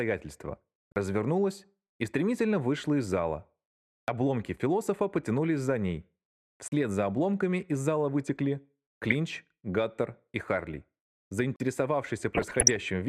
обстоятельства, развернулась и стремительно вышла из зала. Обломки философа потянулись за ней. Вслед за обломками из зала вытекли Клинч, Гаттер и Харли. Заинтересовавшийся происходящим